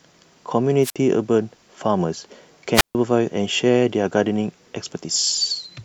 community 'urban farmers' can supervise and share their gardening expertise